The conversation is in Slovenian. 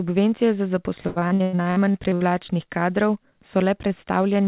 Subvencije za zaposlovanje najmanj privlačnih kadrov so le prestavljanje